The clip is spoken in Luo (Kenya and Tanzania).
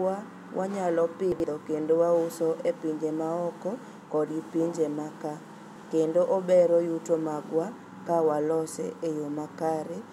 wanyalo pidho kendo wausoe pinje maoko kod pinje makaa kendo obero yuto magwa ka walose e yoo makare